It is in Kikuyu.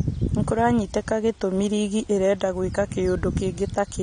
nĩ kũranyitĩka gĩtũmi rigi ĩrenda gwĩka kĩndũ ta kĩu.